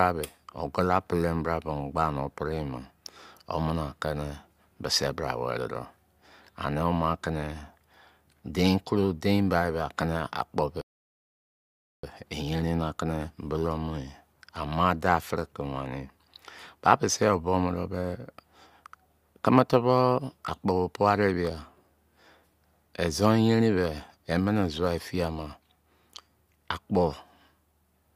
brabie. Ogula be pele mo bra be o mo gba ni wo pri mo, womini akini bisi bra weri do. Ani wo ma kini dein koro dein bai be akini akpo be eyerin na kini bulou a mu yi. Ama daafiri ke weniyi. Ba bisi yo buo mo do be. Kimi-tubou akpo bo puade bia, izon yenrin be, emini zua efiye ama, akpo.